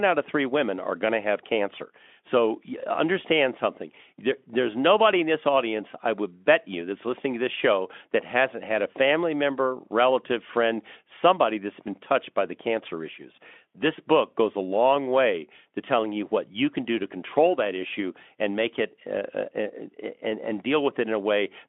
out of three women are going to have cancer. So understand something. There, there's nobody in this audience, I would bet you, that's listening to this show that hasn't had a family member, relative, friend, somebody that's been touched by the cancer issues. This book goes a long way to telling you what you can do to control that issue and make it uh, uh, and, and deal with it in a way